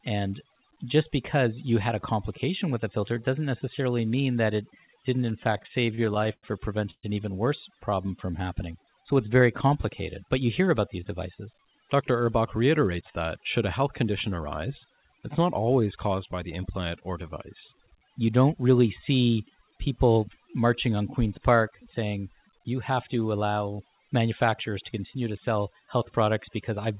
And just because you had a complication with a filter doesn't necessarily mean that it didn't, in fact, save your life or prevent an even worse problem from happening. So it's very complicated. But you hear about these devices. Dr. Urbach reiterates that, should a health condition arise, it's not always caused by the implant or device. You don't really see people marching on Queen's Park saying, you have to allow manufacturers to continue to sell health products because I've